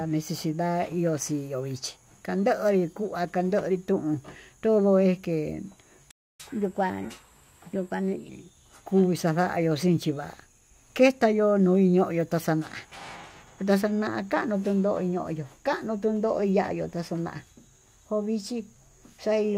necesidad hí yioxii yo'ó ichi ka'á kandoyu yuka kandoyó intun tono eke'e ndukuá ndukanii kuyo'ó xandayuu vichí va'á keta yuu yoño taxana'á, ndaxana kanuu tundó eñoyo kano ndundo yayuu taxona'a ko'o vichí xanduu